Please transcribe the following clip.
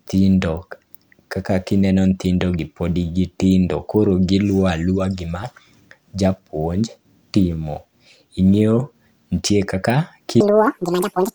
nyithindo. Kaka kineno nyithindo gi pod gitindo, koro giluwo aluwa gima japuonj timo. Ing'eyo ntie kaka kiluwo gima japuonj